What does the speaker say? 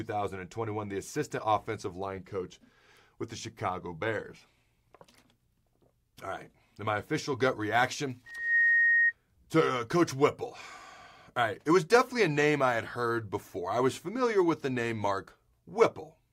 2021, the assistant offensive line coach with the Chicago Bears. All right my official gut reaction to uh, Coach Whipple. All right, it was definitely a name I had heard before. I was familiar with the name Mark Whipple,